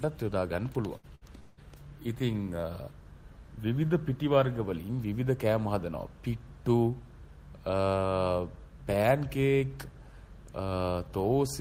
වලටත් යොදාගන්න පුළුවන්. ඉතින් විවිධ පිටි වර්ග වලින් විවිධ කෑම හදනවා. පිට්ටු පෑන් කේක් තෝසේ